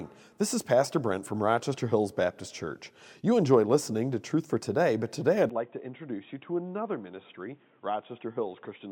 This is Pastor Brent from Rochester Hills Baptist Church. You enjoy listening to Truth for Today, but today I'd like to introduce you to another ministry, Rochester Hills Christian